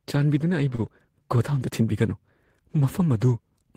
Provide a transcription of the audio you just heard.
ꯆꯥꯟꯕꯤꯗꯨꯅ ꯑꯩꯕꯨ ꯒꯣꯗꯥꯎꯟꯗ ꯊꯤꯟꯕꯤꯒꯅꯨ ꯫ ꯃꯐꯝ ꯑꯗꯨ